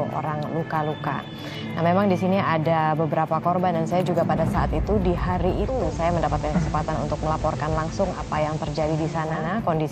orang luka-luka. Nah memang di sini ada beberapa korban dan saya juga pada saat itu di hari itu saya mendapatkan kesempatan untuk melaporkan langsung apa yang terjadi di sana, kondisi